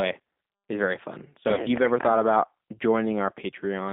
way, is very fun. So it if you've ever fun. thought about joining our Patreon